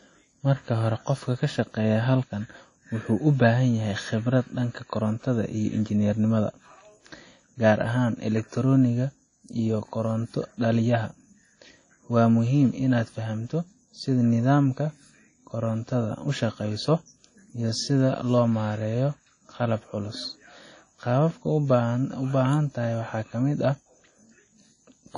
Marka hore, qofka ka shaqeynaya halkan wuxuu u baahan yahay khibrad dhanka korontada iyo injineeriyada gaar ahaan elektarooniga iyo koronto dhaliyaha. Waa muhiim inaad fahamto sida nidaamka korontada u shaqeeyo, iyo sida loo maareeyo qalabka culus. Qalabka aad u baahan tahay waxaa ka mid ah: